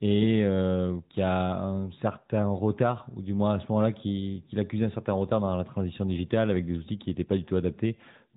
et euh, qui a un certain retard, ou du moins à ce moment-là, qui, qui un certain retard dans la transition digitale avec des outils qui n'étaient pas du tout adaptés